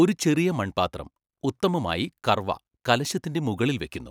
ഒരു ചെറിയ മൺപാത്രം, ഉത്തമമായി കർവ, കലശത്തിന്റെ മുകളിൽ വെയ്ക്കുന്നു.